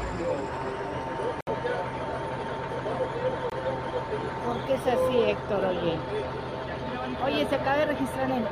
¿Por qué es así, Héctor? Oye oye, se acaba de registrar él,